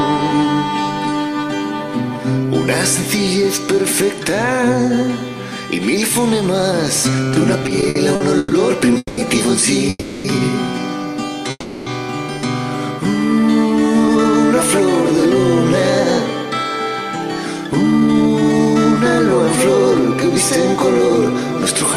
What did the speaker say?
Una sencillez perfecta y mil más de una piel a un olor primitivo en sí. Una flor de luna, una nueva flor que viste en color nuestro